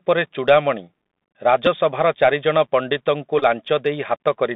ଏହାପରେ ଚୂଡ଼ାମଣି, ରାଜସଭାର ଚାରିଜଣ ପଣ୍ଡିତଙ୍କୁ ଲାଞ୍ଚ ଦେଇ ହାତ